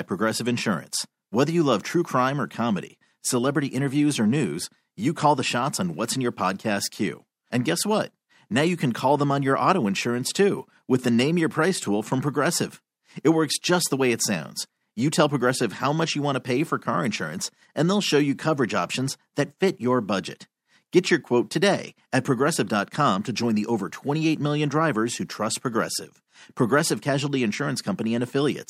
Progressive Insurance. Whether you love true crime or comedy, celebrity interviews or news, you call the shots on what's in your podcast queue. And guess what? Now you can call them on your auto insurance too with the Name Your Price tool from Progressive. It works just the way it sounds. You tell Progressive how much you want to pay for car insurance, and they'll show you coverage options that fit your budget. Get your quote today at progressive.com to join the over 28 million drivers who trust Progressive. Progressive Casualty Insurance Company and Affiliates.